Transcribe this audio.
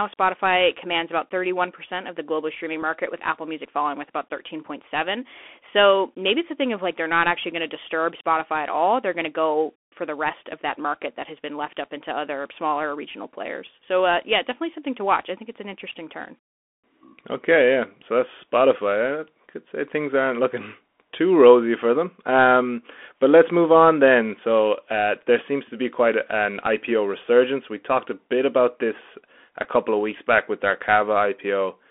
Spotify commands about 31% of the global streaming market, with Apple Music following with about 13.7. So maybe it's a thing of like they're not actually going to disturb Spotify at all. They're going to go for the rest of that market that has been left up into other smaller regional players. So uh, yeah, definitely something to watch. I think it's an interesting turn. Okay, yeah. So that's Spotify. I could say things aren't looking too rosy for them. Um, but let's move on then. So uh, there seems to be quite an IPO resurgence. We talked a bit about this a couple of weeks back with our Cava IPO,